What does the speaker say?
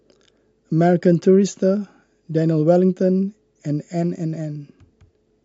American Tourister Daniel Wellington and N and N